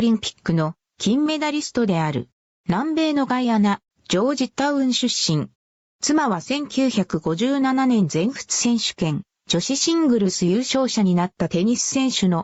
リンピックの金メダリストである。南米のガイアナ、ジョージタウン出身。妻は1957年全仏選手権、女子シングルス優勝者になったテニス選手の